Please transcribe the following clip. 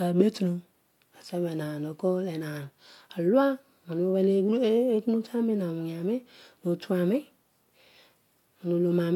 betunu asebh enan akol enaan alua bha wu bhel eghun otuani wawuim ani no otuani na olom ami